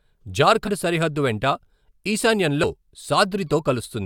జార్ఖండ్ సరిహద్దు వెంట ఈశాన్యంలో సాద్రితో కలుస్తుంది.